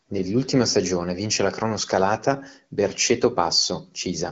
Nell'ultima stagione vince la cronoscalata Berceto-Passo Cisa.